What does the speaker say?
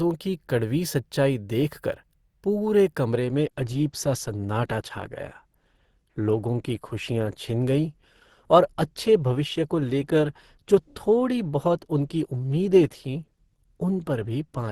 की कड़वी सच्चाई देखकर पूरे कमरे में अजीब सा सन्नाटा छा गया, लोगों की खुशियां छिन गईं और अच्छे भविष्य को लेकर जो थोड़ी बहुत उनकी उम्मीदें थीं उन पर भी पानी